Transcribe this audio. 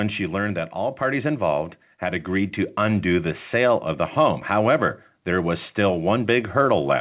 she learned that all parties involved had agreed to undo the sale of the home. However, there was still one big hurdle